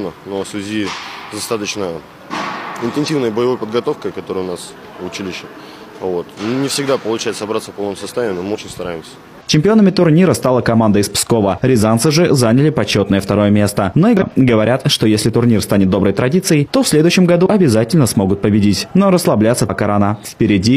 но в связи с достаточно интенсивной боевой подготовкой, которая у нас в училище, вот, не всегда получается собраться в полном составе, но мы очень стараемся. Чемпионами турнира стала команда из Пскова. Рязанцы же заняли почетное второе место. Но игроки не расстраиваются. Говорят, что если турнир станет доброй традицией, то в следующем году обязательно смогут победить. Но расслабляться пока рано. Впереди